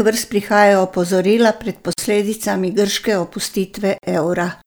vrst prihajajo opozorila pred posledicami grške opustitve evra.